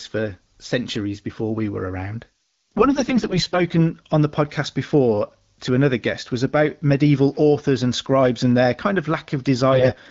for centuries before we were around. One of the things that we've spoken on the podcast before to another guest was about medieval authors and scribes and their kind of lack of desire